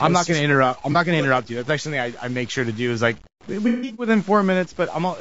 I'm not going to interrupt. I'm not going to interrupt you. That's actually something I, I, make sure to do is like, we, we keep it within four minutes, but I'm all,